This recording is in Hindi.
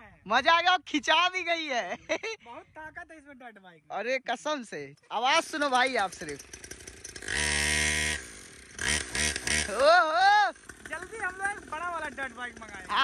साहब मजा आ गया खिंचा भी गई है बहुत ताकत है इसमें डट बाइक अरे कसम से आवाज सुनो भाई आप सिर्फ हो जल्दी हम लोग बड़ा वाला डट बाइक मंगाएंगे